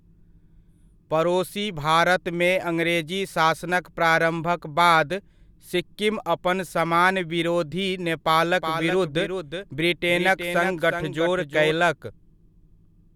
पड़ोसी भारतमे अंग्रेजी शासनक प्रारम्भक बाद, सिक्किम अपन समान विरोधी नेपालक विरुद्ध ब्रिटेनक सङ्ग गठजोड़ कयलक।